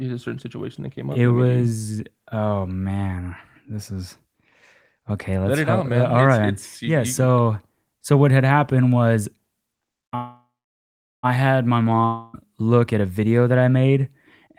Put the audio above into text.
You had a certain situation that came up. It was, oh man, this is, okay, let's, Let it ho- out, man. all it's, right. it's, you, yeah. You, so, so what had happened was I had my mom look at a video that I made